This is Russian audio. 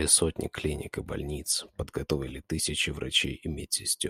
сотни клиник и больниц, подготовили тысячи врачей и медсестер.